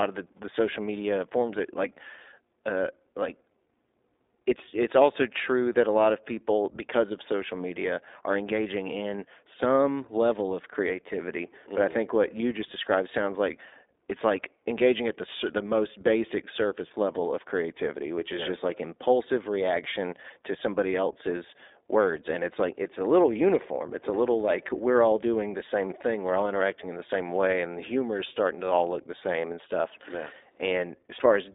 of the, the social media forms it like uh, like it's it's also true that a lot of people because of social media are engaging in some level of creativity. Mm. But I mm-hmm. think what you just described sounds like it's like engaging at the the most basic surface level of creativity, which is yeah. just like impulsive reaction to somebody else's words and it's like it's a little uniform it's a mm-hmm. little like we're all doing the same thing we're all interacting in the same way and the humor is starting to all look the same and stuff yeah. and as far as